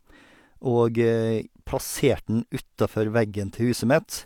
Og plasserte den utafor veggen til huset mitt.